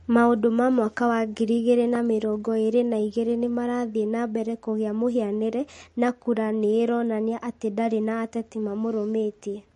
Maũndũ ma mwaka wa ngiri igĩrĩ na mĩrongo ĩrĩ na igĩrĩ nĩ marathiĩ na mbere kũgĩa mũhianĩre na kura nĩ ĩronania atĩ ndarĩ na atetĩ mamũrũmĩtie ;